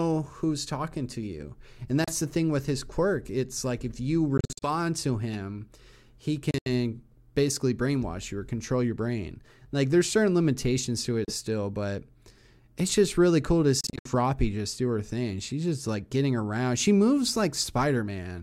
know who's talking to you. And that's the thing with his quirk. It's like if you respond to him, he can basically brainwash you or control your brain. Like there's certain limitations to it still, but it's just really cool to see Froppy just do her thing. She's just like getting around. She moves like Spider Man.